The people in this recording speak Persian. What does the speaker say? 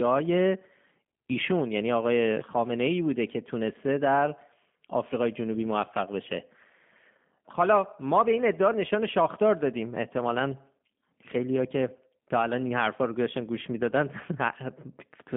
های ایشون یعنی آقای خامنه ای بوده که تونسته در آفریقای جنوبی موفق بشه حالا ما به این ادعا نشان شاخدار دادیم احتمالا خیلیا که تا الان این حرفا رو گوش میدادن